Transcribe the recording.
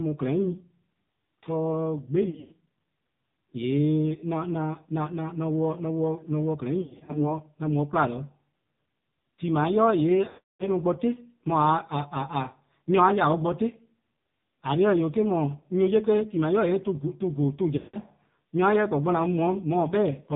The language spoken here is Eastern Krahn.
:zuku'-' 'de 'gbe 'di, :yee, :mor 'on 'wluh :suku'-' :yee' 'an mu 'de 'kwla, 'de ti :dao' bo :yee' 'i bo 'ti, :a se nyor-a 'jeh bo 'ti, :eh :korn dhih eh 'wee' :yee' nyor-a 'ye 'kle 'de ti :dao' bo :yee' tuh vorn tuh 'jla-', nyor :or :korn bo :an mu mu-' :mor or 'beh-a 'o :or